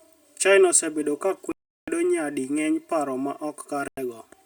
China osebedo ka kwedo nyadi ng'eny paro ma ok kare go.